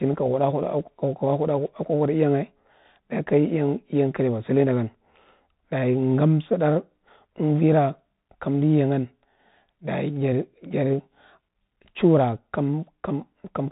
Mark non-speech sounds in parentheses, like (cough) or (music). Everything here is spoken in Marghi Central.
kabun ako huda iyan daye ka iyan yega klaba siledagan daye gamsidai umvoira kadi yaye jar jar chuw ra (hesitation) ka